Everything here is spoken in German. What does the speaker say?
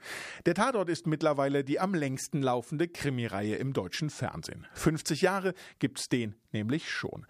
Der Tatort ist mittlerweile die am längsten laufende Krimireihe im deutschen Fernsehen. 50 Jahre gibt's den nämlich schon.